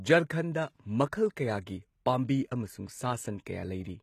ꯓꯥꯔꯈꯟꯗ ꯃꯈꯜ ꯀꯌꯥꯒꯤ ꯄꯥꯝꯕꯤ ꯑꯃꯁꯨꯡ ꯁꯥ ꯁꯟ ꯀꯌꯥ ꯂꯩꯔꯤ꯫